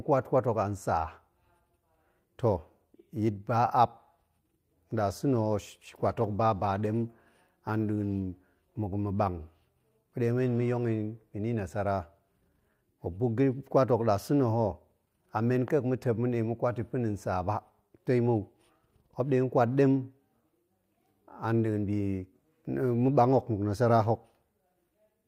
kwat-kwat hok an saa, to, yit ba ap, nasa̱na̱ ho, kwat hok ba ba ɗem a nɗin muk ma̱ ɓang ga̱ ɗe men tong ma̱ yong i ga̱ nie nasara, muop buk ga̱ kwat hok nasa̱na ho a men kek ma̱ tep ma̱n ɗe tong ma̱ kwat i pa̱na̱ nsaa ba tei mou, muop nɗe kwat ɗem an nɗin bi ma̱ ɓang hok, nmuk nasara hok.